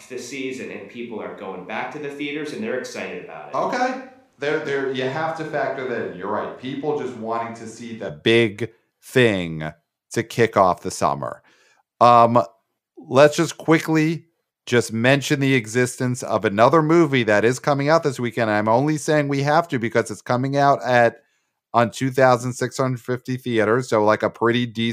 this season and people are going back to the theaters and they're excited about it. Okay. There, there, you have to factor that in. You're right. People just wanting to see the big thing to kick off the summer. Um, let's just quickly just mention the existence of another movie that is coming out this weekend. I'm only saying we have to because it's coming out at on 2,650 theaters, so like a pretty decent